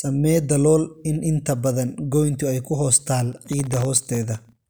Samee dalool in inta badan goyntu ay ku hoos taal ciidda hoosteeda.